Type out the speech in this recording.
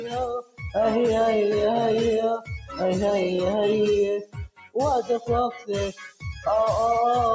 yo. Ahi ahi ahi yo. Ahi ahi ahi. What the fuck? Oh oh